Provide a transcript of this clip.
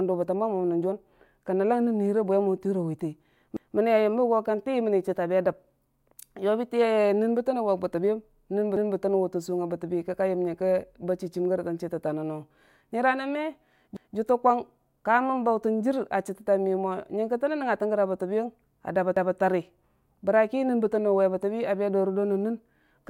dʊbətəm ba mʊol nən jʊn, kənən lang nən nuwi bwe mu tərowi tə mənni a yəmbə go kəntii wənni chəto a be dəm yobi təyeya nən botənan waʊ bottibi yəm nən bəttəna wutən suwung a bo təbi kəka yəm yəngko ba chi chim gəri tən chəttətaa nunuwung nyira nən mo dtəə gwou kan nən baltən jər a chəttətaa nyiyu mo nyəngkə yənən nəngnga tə gəra butəbi yəng aduabe tari bərki non batə mou we bərii bii a be duri dori nən